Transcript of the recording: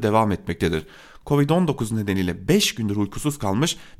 devam etmektedir. Covid-19 nedeniyle 5 gündür uykusuz kalmış